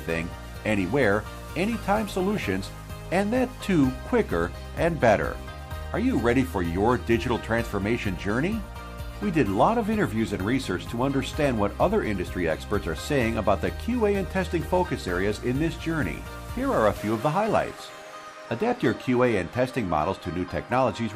anything, anywhere, anytime solutions, and that too quicker and better. Are you ready for your digital transformation journey? We did a lot of interviews and research to understand what other industry experts are saying about the QA and testing focus areas in this journey. Here are a few of the highlights. Adapt your QA and testing models to new technologies